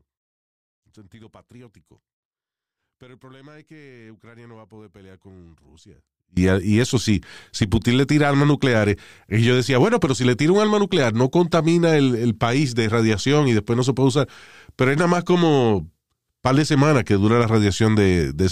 sentido patriótico. Pero el problema es que Ucrania no va a poder pelear con Rusia. Y, eso sí, si Putin le tira armas nucleares, y yo decía, bueno, pero si le tira un arma nuclear, no contamina el, país de radiación y después no se puede usar. Pero es nada más como par de semanas que dura la radiación de, ese